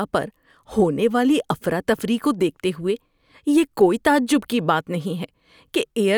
پر ہونے والی افراتفری کو دیکھتے ہوئے، یہ کوئی تعجب کی بات نہیں ہے کہ ایئر